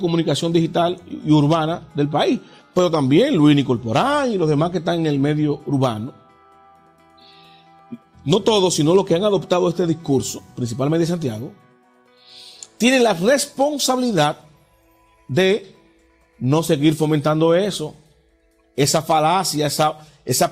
comunicación digital y urbana del país. Pero también Luis Nicolporán y los demás que están en el medio urbano. No todos, sino los que han adoptado este discurso, principalmente Santiago, tiene la responsabilidad de no seguir fomentando eso, esa falacia, esa, esa